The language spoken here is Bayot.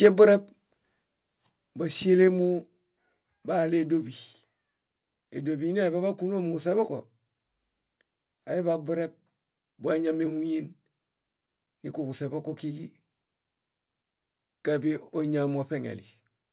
báŝielemoo bahale édoḃi. Édoḃi neḃaḃa kúnomu kúseṗoko, aiḃabureb boo áñamehuyen ni kúġuseṗokokiġi káḃe óñam oṗeŋeli.